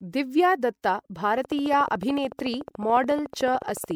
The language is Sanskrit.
दिव्या दत्ता भारतीया अभिनेत्री, मॉडल् च अस्ति ।